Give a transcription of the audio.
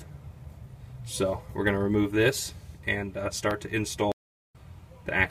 So we're going to remove this and uh, start to install the axle